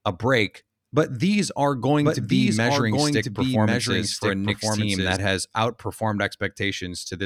a break but these are going to be measuring stick performances for a Knicks team that has outperformed expectations to this